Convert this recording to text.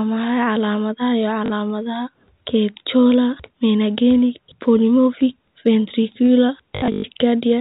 maxay calaamadaha iyo calaamadaha Catecholaminergic polymorphic ventricular tachycardia?